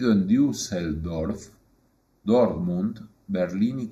en Düsseldorf, Dortmund, Berlín y